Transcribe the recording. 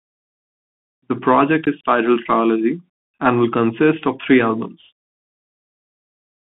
The project is titled "Trilogy" and will consist of three albums.